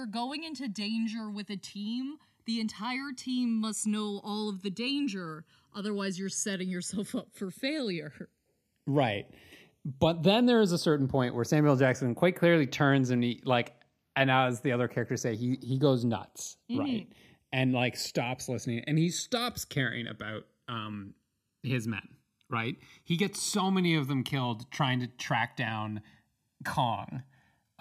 going into danger with a team, the entire team must know all of the danger. Otherwise, you're setting yourself up for failure. Right, but then there is a certain point where Samuel Jackson quite clearly turns and he like, and as the other characters say, he he goes nuts, mm-hmm. right, and like stops listening and he stops caring about um his men right? He gets so many of them killed trying to track down Kong.